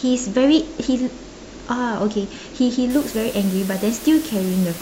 he's very he's ah okay he he looks very angry but then still carrying the